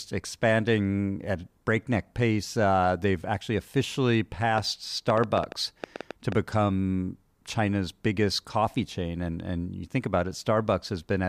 expanding at breakneck pace. Uh, they've actually officially passed Starbucks to become China's biggest coffee chain. And, and you think about it, Starbucks has been